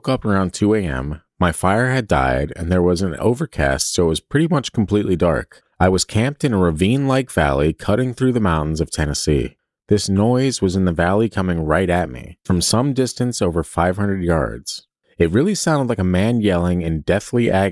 up around 2 a.m. My fire had died, and there was an overcast, so it was pretty much completely dark. I was camped in a ravine like valley cutting through the mountains of Tennessee. This noise was in the valley coming right at me, from some distance over 500 yards. It really sounded like a man yelling in deathly